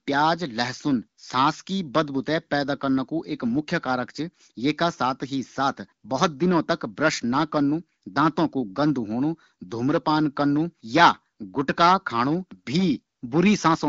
प्याज और लहसुन सांस की बदबू ते पैदा कन्ना का वास्ता मुख्य कारक छन, बहुत दिनों तक ब्रश न कन्न सी भी साँसों